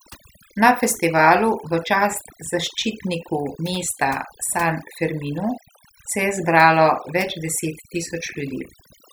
Na festivalu v čast zaščitniku mesta San Ferminu se je zbralo več deset tisoč ljudi.